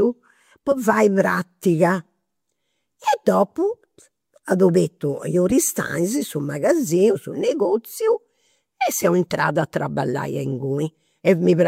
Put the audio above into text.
po fai pratiga. E dopu, at obertu in Aristanis su magasinu, su negoziu, e seu intrada a traballai inguni. E mi